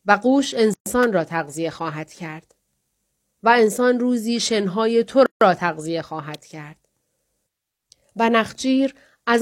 و قوش انسان را تغذیه خواهد کرد و انسان روزی شنهای تو را تغذیه خواهد کرد و نخجیر از